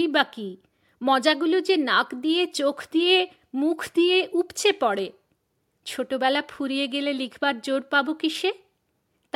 বা কী মজাগুলো যে নাক দিয়ে চোখ দিয়ে মুখ দিয়ে উপচে পড়ে ছোটবেলা ফুরিয়ে গেলে লিখবার জোর পাব কিসে